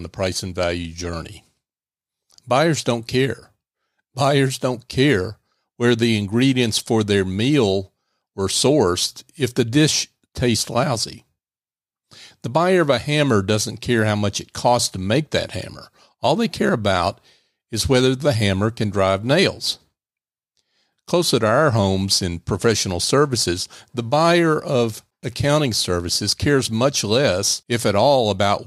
the price and value journey. Buyers don't care. Buyers don't care where the ingredients for their meal were sourced if the dish tastes lousy. The buyer of a hammer doesn't care how much it costs to make that hammer. All they care about is whether the hammer can drive nails. Closer to our homes in professional services, the buyer of accounting services cares much less, if at all, about